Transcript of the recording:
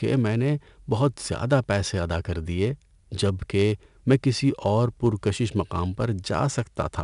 میں نے بہت زیادہ پیسے ادا کر دیے جب کہ میں کسی اور پرکشش مقام پر جا سکتا تھا۔